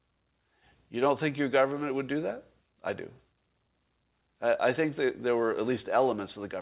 You don't think your government would do that? I do. I think that there were at least elements of the